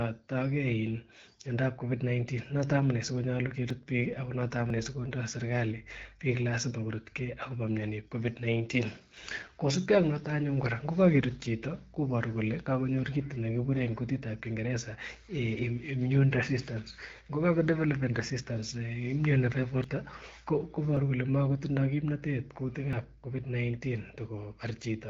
tekoletotokei miondoab covid-19 noto amune sikonyolu kerut piik ako noto amune sikondoi serikali piik lazima korutgei akobo mioniip covid-19 kosupkei ak noto anyun kora ngokakerut chito koboru kole kakonyor kiit nekikure eng kutitab kingeresa immune desistance ngokakodevelopen desistance immune nebo borto koboru kole makotinsoi kimnotet kutikab covid-19 tikobar chito